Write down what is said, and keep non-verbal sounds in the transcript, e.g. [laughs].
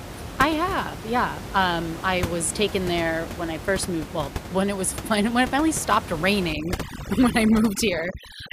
I have, yeah. Um, I was taken there when I first moved. Well, when it was [laughs] when it finally stopped raining [laughs] when I moved here,